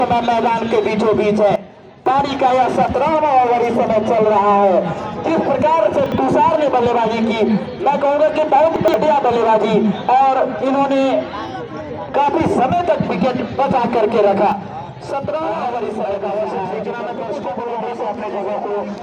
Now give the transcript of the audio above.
समय मैदान के बीचों बीच है पारी का यह सत्रहवा ओवर इस समय चल रहा है जिस प्रकार से तुषार ने बल्लेबाजी की मैं कहूँगा कि बहुत ही बढ़िया बल्लेबाजी और इन्होंने काफी समय तक विकेट बचा करके रखा सत्रह ओवर इस समय का अवसर सूचना में अपने जगह को